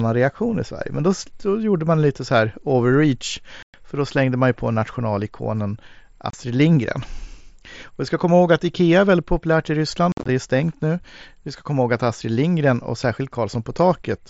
annan reaktion i Sverige. Men då, då gjorde man lite så här overreach för då slängde man ju på nationalikonen Astrid Lindgren. Och vi ska komma ihåg att Ikea är väldigt populärt i Ryssland, det är stängt nu. Vi ska komma ihåg att Astrid Lindgren och särskilt Karlsson på taket,